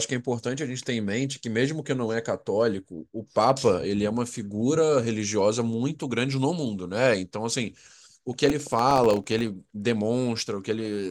acho que é importante a gente ter em mente que mesmo que não é católico, o Papa, ele é uma figura religiosa muito grande no mundo, né? Então, assim, o que ele fala, o que ele demonstra, o que ele,